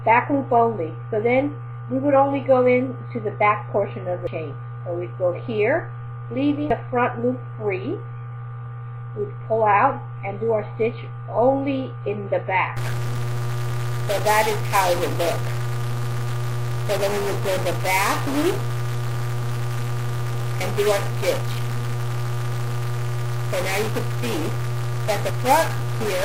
back loop only. So then we would only go in to the back portion of the chain. So we'd go here, leaving the front loop free. We'd pull out and do our stitch only in the back. So that is how it would look. So then we would go in the back loop and do our stitch. So now you can see that the front here,